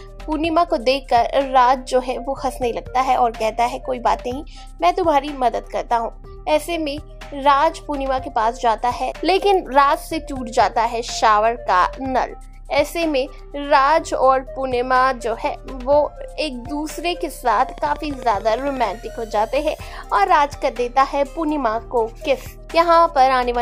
पूर्णिमा को देखकर राज जो है वो हंसने लगता है और कहता है कोई बात नहीं मैं तुम्हारी मदद करता हूँ ऐसे में राज पूर्णिमा के पास जाता है लेकिन राज से टूट जाता है शावर का नल ऐसे में राज और पूर्णिमा जो है वो एक दूसरे के साथ काफ़ी ज़्यादा रोमांटिक हो जाते हैं और राज कर देता है पूर्णिमा को किस यहाँ पर आने